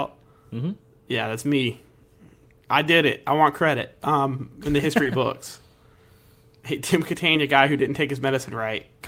mm-hmm. yeah, that's me. I did it. I want credit. Um, in the history books, hey, Tim Catania, guy who didn't take his medicine right,